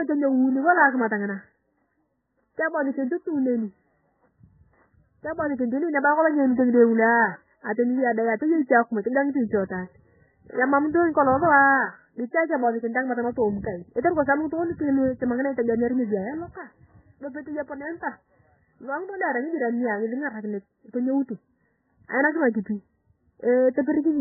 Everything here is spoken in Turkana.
kenyeuni tokona akimat ngina. Kebosikinit tu neni kebosikinit neni kerai kolong nyemito ngide ngulua atoyea ayong dengea toyei cha akimuj kigangite iche taan eman tani kolong sua bitang kebosikinit akimat ngina toomi kai kotere ngitunga lukeny luechamikina itegemiarit ngesi eloka dopetei eponeaneta sua ngitunga lua aria ngijiraninia ngesi kingarakinit etonyoutu ainakisi ngakipi eteperikisi